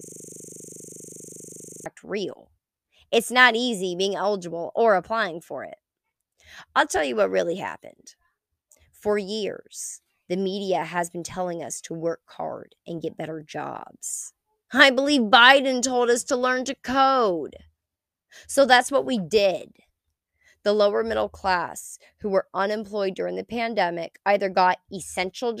fact real, it's not easy being eligible or applying for it. I'll tell you what really happened. For years, the media has been telling us to work hard and get better jobs. I believe Biden told us to learn to code. So that's what we did. The lower middle class who were unemployed during the pandemic either got essential